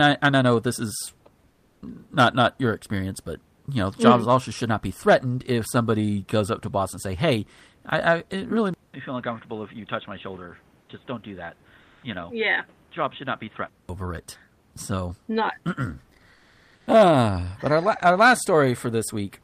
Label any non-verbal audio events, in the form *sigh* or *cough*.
I and I know this is not not your experience, but you know, jobs mm. also should not be threatened if somebody goes up to a boss and say, "Hey, I, I it really makes me feel uncomfortable if you touch my shoulder. Just don't do that." You know. Yeah job should not be threatened over it. So not. *clears throat* ah, but our la- our last story for this week,